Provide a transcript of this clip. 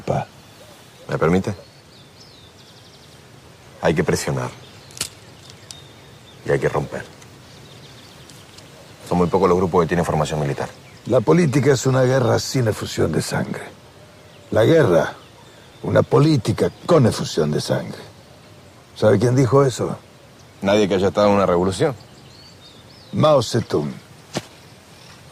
¿Me permite? Hay que presionar y hay que romper. Son muy pocos los grupos que tienen formación militar. La política es una guerra sin efusión de sangre. La guerra, una política con efusión de sangre. ¿Sabe quién dijo eso? Nadie que haya estado en una revolución. Mao Zedong.